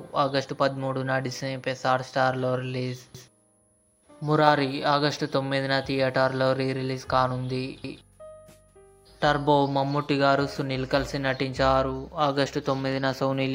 August పదమూడున Disney పెసార్ స్టార్లో రిలీజ్ మురారి ఆగస్టు తొమ్మిదిన థియేటర్లో రీ రిలీజ్ కానుంది టర్బో మమ్ముట్టి గారు సునీల్ కలిసి నటించారు ఆగస్టు తొమ్మిదిన సోనీ